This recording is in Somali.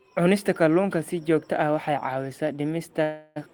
Cunista kalluunka si joogto ah waxay caawisaa dhimista